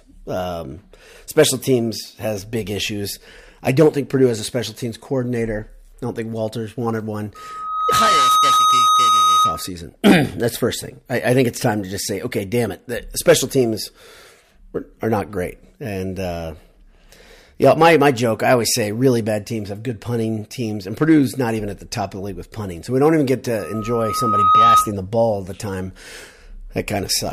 Um, special teams has big issues. I don't think Purdue has a special teams coordinator. I don't think Walters wanted one. Hire a special teams coordinator this offseason. That's first thing. I, I, think it's time to just say, okay, damn it, the special teams are not great. And uh, yeah, my my joke. I always say really bad teams have good punting teams, and Purdue's not even at the top of the league with punting, so we don't even get to enjoy somebody blasting the ball all the time. That kind of sucks.